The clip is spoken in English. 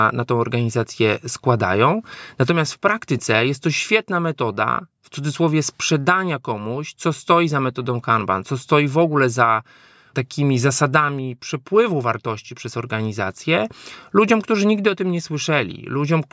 na tą organizację składają. Natomiast w praktyce jest to świetna metoda, w cudzysłowie, sprzedania komuś, co stoi za metodą Kanban, co stoi w ogóle za takimi zasadami przepływu wartości przez organizację ludziom, którzy nigdy o tym nie słyszeli, ludziom,